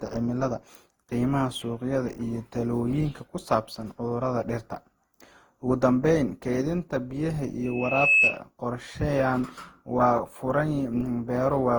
cimilada, qiimaha suuqyada, iyo talooyin ku saabsan cudurrada dhirta. Ugu dambeyn, keydinta biyaha iyo waraabka qorsheysan waa furaha beero